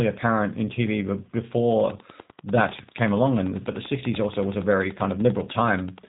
apparent in tv but before that came along and but the 60s also was a very kind of liberal time